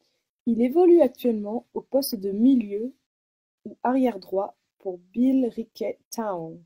Il évolue actuellement au poste de milieu ou arrière droit pour Billericay Town.